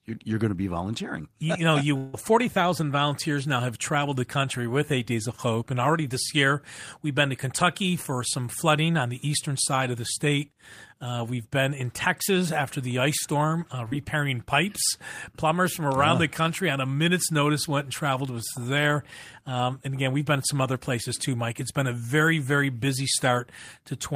you're going to be volunteering. you, you know, you Forty thousand volunteers now have traveled the country with Eight Days of Hope, and already this year we've been to Kentucky for some flooding on the eastern side of the state. Uh, we've been in Texas after the ice storm, uh, repairing pipes. Plumbers from around the ah. country on a minute's notice went and traveled was there. Um, and again, we've been in some other places too, Mike. It's been a very, very busy start to